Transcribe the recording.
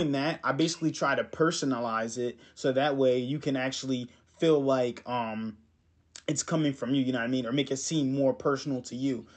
that, I basically try to personalize it so that way you can actually feel like um it's coming from you, you know what I mean? Or make it seem more personal to you.